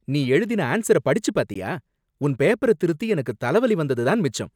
நீ எழுதின ஆன்ஸர படிச்சு பாத்தியா உன் பேப்பர திருத்தி எனக்கு தலவலி வந்தது தான் மிச்சம்?